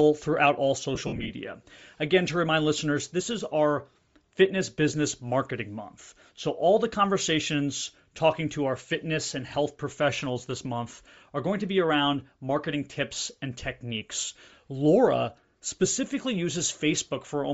throughout all social media. Again, to remind listeners, this is our Fitness Business Marketing Month. So all the conversations talking to our fitness and health professionals this month are going to be around marketing tips and techniques. Laura specifically uses Facebook for